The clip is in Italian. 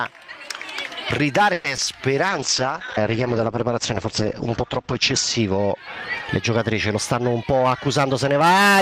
ridare speranza. Eh, richiamo della preparazione forse un po' troppo eccessivo. Le giocatrici lo stanno un po' accusando, se ne va